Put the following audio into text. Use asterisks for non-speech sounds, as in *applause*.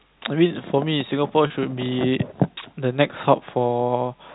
I mean for me Singapore should be *noise* the next sup for